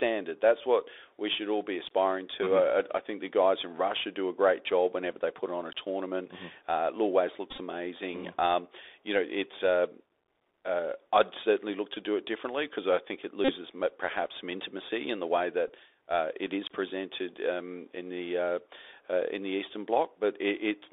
standard. That's what we should all be aspiring to. Mm-hmm. I, I, think the guys in Russia do a great job whenever they put on a tournament. Mm-hmm. Uh, Lil Waz looks amazing. Mm-hmm. Um, you know, it's. Uh, uh, I'd certainly look to do it differently because I think it loses perhaps some intimacy in the way that uh, it is presented um, in the uh, uh, in the Eastern Bloc, but it, it's